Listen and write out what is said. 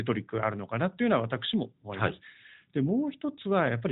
トリックがあるのかなっていうのは私も思います。でもう一つはやっぱり自